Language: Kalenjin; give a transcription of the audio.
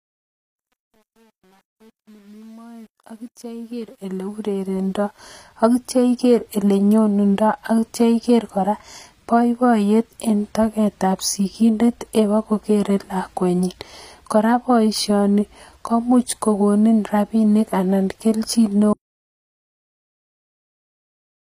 i'muche iger lakwet ne mi moet akityo iger ole urerendoy akityo iger ole nyondendoy akityo koraa poipoet eng' toket ab sigikindet ikobokere lakwet nyin koraa boisioni ko much kogonin rapinik anan keljin neo